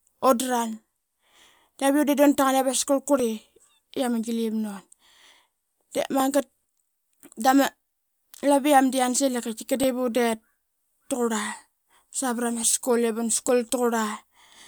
askarl kurli i ama gilim nun. Dep un de duna taqan ip divun det ivunaran. Dep magat da qaitkika ma laviam yansil ip undet taqurla savrama school ivan skul taqurla.